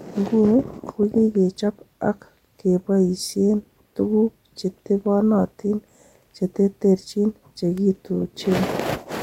Nguni, kokikechob ak kebosien tuguk chetebonotin cheterterchin chekituchen